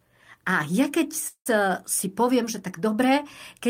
A ja keď sa, si poviem, že tak dobre, keď